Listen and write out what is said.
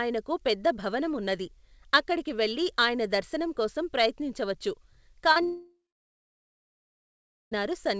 ఆయనకు పెద్ద భవనం ఉన్నది. అక్కడికి వెళ్ళి ఆయన దర్శనం కోసం ప్రయత్నించవచ్చు ! కాని అన్నారు